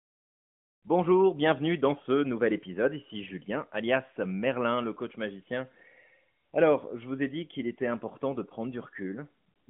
Bonjour, bienvenue dans ce nouvel épisode. Ici Julien, alias Merlin, le coach magicien. Alors, je vous ai dit qu'il était important de prendre du recul,